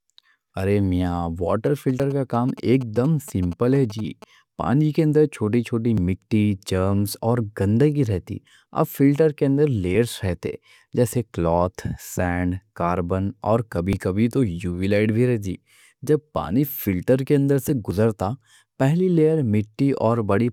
ارے میاں واٹر فلٹر کا کام ایک دم سیمپل ہے جی، پانی کے اندر چھوٹی چھوٹی مٹی، جرنز اور گندگی رہتی اب فلٹر کے اندر لیئرز رہتے جیسے کلاث، سینڈ، کاربن اور کبھی کبھی تو یووی لائٹ بھی رہتی جب پانی فلٹر کے اندر سے گزرتا پہلی لیئر مٹی اور بڑے